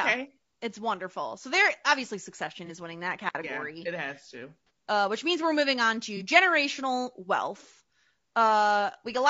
Yeah, it's wonderful. So there, obviously, Succession is winning that category. Yeah, it has to. Uh, which means we're moving on to generational wealth. Uh, we get